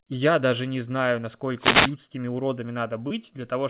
Я даже не знаю, насколько ублюдскими уродами надо быть для того,